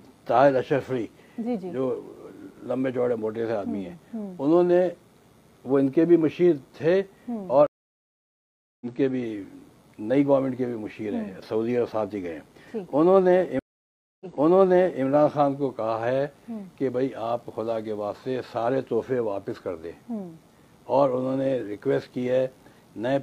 طاہر اشرفی جی، جی۔ جو لمبے جوڑے موٹے سے آدمی ہیں انہوں نے وہ ان کے بھی مشیر تھے اور ان کے بھی نئی گورنمنٹ کے بھی مشیر ہیں سعودی ساتھ ساتھی گئے ہیں انہوں نے عمران خان کو کہا ہے کہ بھائی آپ خدا کے واسطے سارے تحفے واپس کر دیں اور انہوں نے ریکویسٹ کی ہے نئے